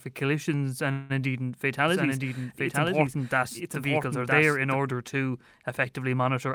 collisions and indeed in fatalities, it's important that the vehicles are there in order to effectively monitor